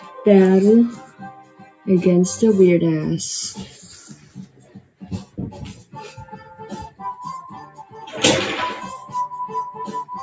battle against a weird ass.